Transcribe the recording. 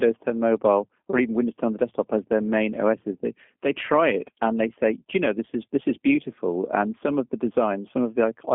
10 Mobile or even Windows 10 on the desktop as their main OSs, they they try it and they say, you know, this is this is beautiful, and some of the design, some of the